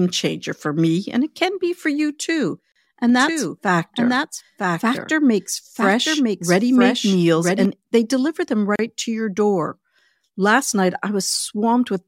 changer for me, and it can be for you too, and that's Factor. Factor makes fresh, ready made meals, and they deliver them right to your door. Last night, I was swamped with